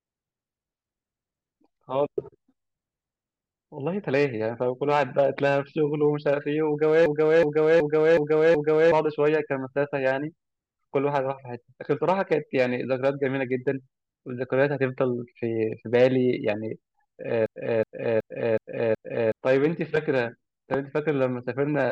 خلاص والله تلاهي يعني فاهم؟ كل واحد بقى اتلهى في شغله ومش عارف إيه وجواز بعض شوية كمسافة يعني كل واحد راح في حتة لكن بصراحة كانت يعني ذكريات جميلة جدا والذكريات هتفضل في في بالي يعني آه، طيب انت فاكره طيب انت فاكره لما سافرنا